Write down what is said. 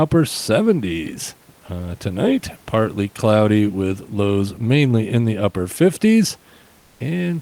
upper 70s. Uh, tonight, partly cloudy with lows mainly in the upper 50s. And